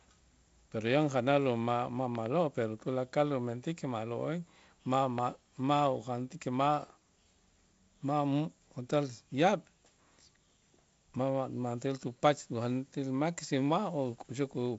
pero yan janal u ma' ma' ma'lo' pero tulakal umentik ma'lo'en ma' ma' ma' ujantik ma' ma' utal yaab' ma' ma- mantel tupach kujantil mak si ma' o k'uxuk